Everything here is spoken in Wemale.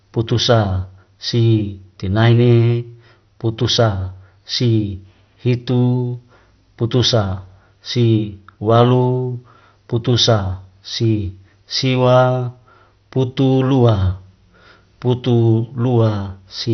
putusa si tinaene, putusa si hitu, putusa si walu, putusa si siwa, putu lua, putu lua si